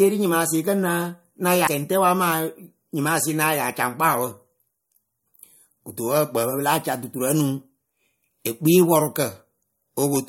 teri nyɩmasɩ na ya kɛŋtɛwǝ amaa kǝ nyɩmasɩ nah ya caŋkpaawǝ. Kɨto wǝ ǝkpǝǝpǝ pɨ láa ca duturǝ o nuŋ « Ekpi pɔrɨkǝ o po